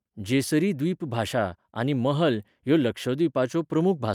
जेसरी द्वीप भाशा आनी महल ह्यो लक्षद्वीपाच्यो प्रमूख भासो